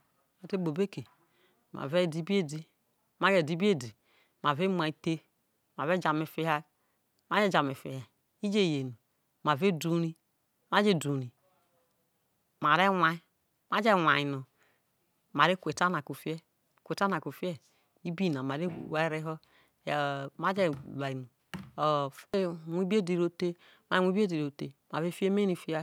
wete kpo obo eki ma re de idiedi maje de ibiedi ma ve muja the mave ja ame fia ma je ja ame fia ije ye no ma ve du ma je du ri no ma re nwaa je wna no ma re kuo eta na ku fie ma je ka eta na ku fie no ibi na ma re kua reho yo ma lie lua no o mare mu ibiedi ro the ma re fi emeri fia